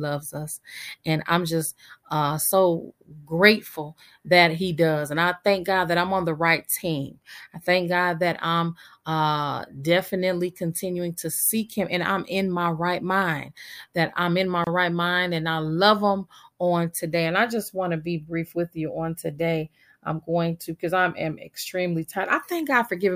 loves us. And I'm just uh, so grateful that he does. And I thank God that I'm on the right team. I thank God that I'm uh, definitely continuing to seek him and I'm in my right mind, that I'm in my right mind and I love him on today. And I just want to be brief with you on today. I'm going to because I am extremely tired. I thank God for giving